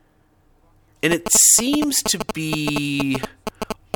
And it seems to be